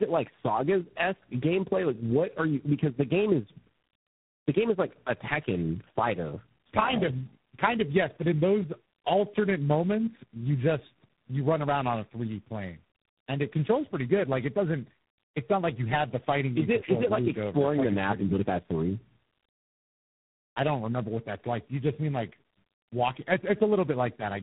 it like sagas esque gameplay? Like what are you? Because the game is the game is like a Tekken fighter. Style. Kind of, kind of yes, but in those alternate moments, you just you run around on a 3D plane, and it controls pretty good. Like it doesn't. It's not like you have the fighting. Is it? Is it like exploring like the map in Budokai Three? I don't remember what that's like. Do you just mean like walking? It's it's a little bit like that, I